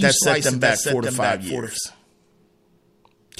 you slice it, that set them back four to five years.